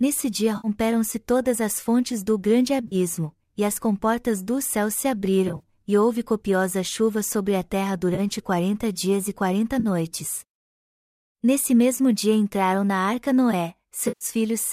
nesse dia romperam-se todas as fontes do grande abismo, e as comportas do céu se abriram, e houve copiosa chuva sobre a terra durante quarenta dias e quarenta noites. Nesse mesmo dia entraram na arca Noé, seus filhos